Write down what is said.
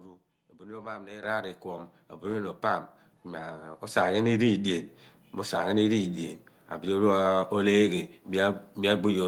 ooru abidi upham ni raar ikuom abuniin u/pam but usaghi ni riidien abidi ooru oleeghi mi aagbo yogh